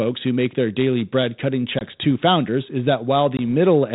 folks who make their daily bread cutting checks to founders is that while the middle and